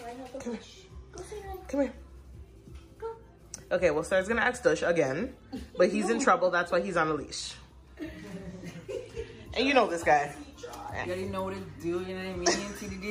why I have a Come Here. Go say hi. Come here. Okay, well, Sarah's gonna ask Dush again, but he's in trouble. That's why he's on a leash. and you know this guy. You already know what to do, you know what I mean?